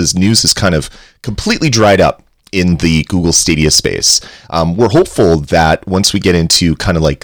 news has kind of completely dried up in the Google Stadia space. Um, we're hopeful that once we get into kind of like